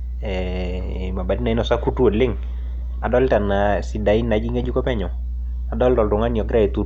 nainosa kutu oleng' adolta isidain naijio king'ejuko penyo, adolta oltung'ani ogira aiturur